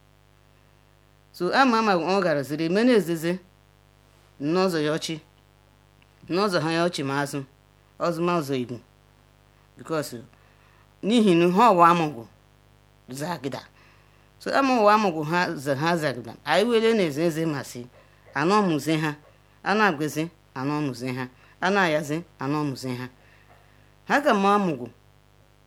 so kpam ma-magu kpo ogaruziri, menezizi mozoyaochu Inozohia ochim azu odi ma zoigu because Ihenu nha onwa mugu zi agada so kpam onwa mugu nha zi agada iyiwa bu ele ne zizi masi ano mozinha aya-gozi aya omuyanha aya alazo aya omuyamako nha. Nhakam ma mugu